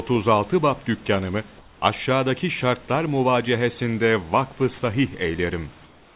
136 bab dükkanımı aşağıdaki şartlar muvacehesinde vakfı sahih eylerim.